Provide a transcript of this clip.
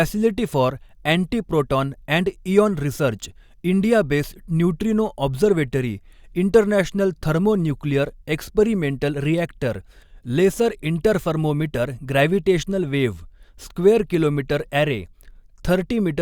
facility for antiproton and ion research, India based neutrino observatory, international thermo nuclear experimental reactor, laser interferometer gravitational wave, square kilometre array, thirty metre